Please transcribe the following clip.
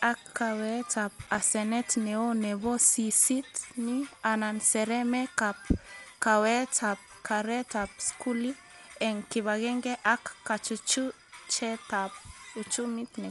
ak kaweetab asenet neo nebo siisit ni anan seremekab kaweet ab keretab skuli eng kibagenge ak kachuchuchetab uchumit